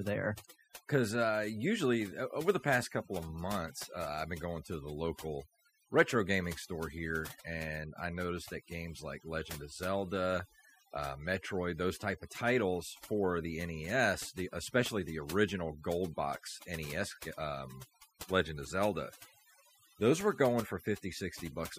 there. Because uh, usually uh, over the past couple of months, uh, I've been going to the local retro gaming store here, and I noticed that games like Legend of Zelda, uh, Metroid, those type of titles for the NES, the especially the original gold box NES um, Legend of Zelda, those were going for 50, 60 bucks